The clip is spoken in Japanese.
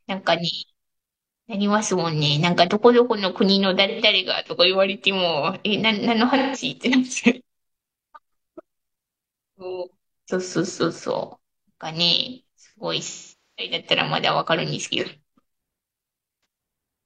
なんかね、なりますもんね。なんか、どこどこの国の誰々がとか言われても、え、な、何の話ってなっちゃう。そうそうそうそうそう。なんかね、すごい、だったらまだわかるんですけど。